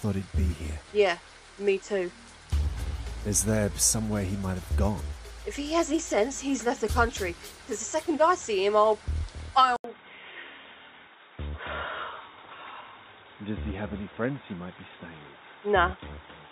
thought he'd be here. Yeah, me too. Is there somewhere he might have gone? If he has any sense, he's left the country. Because the second I see him, I'll. I'll. Does he have any friends he might be staying with? Nah.